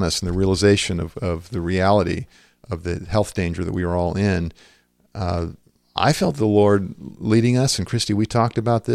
us, and the realization of of the reality of the health danger that we were all in. Uh, I felt the Lord leading us, and Kristi, we talked about